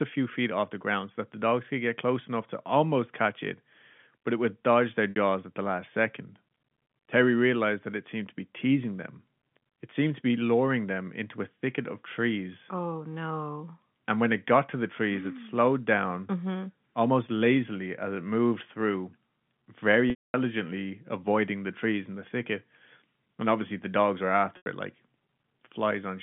a few feet off the ground so that the dogs could get close enough to almost catch it, but it would dodge their jaws at the last second. Terry realized that it seemed to be teasing them. It seemed to be luring them into a thicket of trees. Oh, no. And when it got to the trees, it slowed down mm-hmm. almost lazily as it moved through, very intelligently avoiding the trees in the thicket and obviously the dogs were after it like flies on